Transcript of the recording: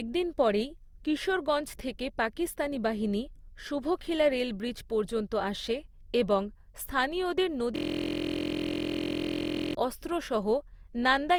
কয়েকদিন পরেই কিশোরগঞ্জ থেকে পাকিস্তানি বাহিনী শুভখিলা রেলব্রিজ পর্যন্ত আসে এবং স্থানীয়দের নদী অস্ত্রসহ নান্দাইলে